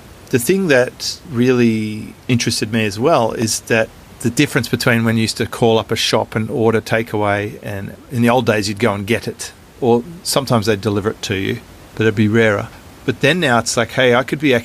The thing that really interested me as well is that the difference between when you used to call up a shop and order takeaway and in the old days you'd go and get it or sometimes they'd deliver it to you, but it'd be rarer. But then now it's like, hey, I could be